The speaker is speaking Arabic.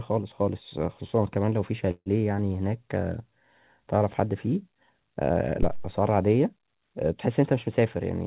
خالص خالص خصوصا كمان لو في شاليه يعني هناك تعرف حد فيه آه لا أسعار عادية آه تحس إن أنت مش مسافر يعني